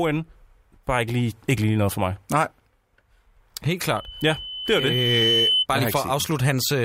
ende, bare ikke lige, ikke lige noget for mig. Nej. Helt klart. Ja, det var det. Øh, bare lige for at afslutte hans